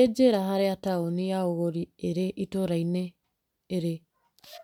njĩra harĩa taũni ya ũgũri ĩrĩ itũra-inĩ ĩrĩ .